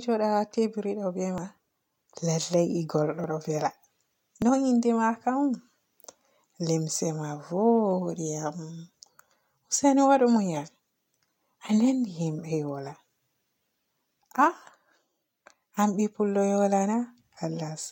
jooda haa teburi ɗo be ma. Lallay igol go ɗo vele. Noy innde maa kam? Limse maa voodi am, useni waadu munyal, a nandi himɓe Yola, ah an bi pullo Yola na? Allah